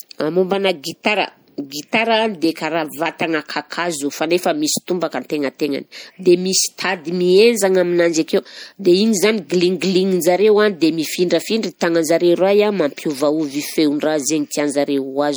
Mombanà gitara, gitara a dia karaha vatagna kakazo, fanefa misy tombaka antegnategnany, dia misy tady mihenzagna aminanjy akeo, dia igny zany glingling-n'jareo a dia mifindrafindra i tagnan'jareo roay a mampiovaova io feon-draha zaigny tian'jareo ho azo.